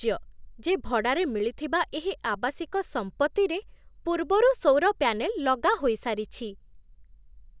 ଯେ ଭଡ଼ାରେ ମିଳିଥିବା ଏହି ଆବାସିକ ସମ୍ପତ୍ତିରେ ପୂର୍ବରୁ ସୌର ପ୍ୟାନେଲ୍ ଲଗା ହୋଇସାରିଛି।